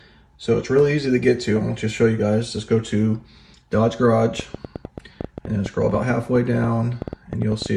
So it's really easy to get to. I want to show you guys. Just go to Dodge Garage, and then scroll about halfway down, and you'll see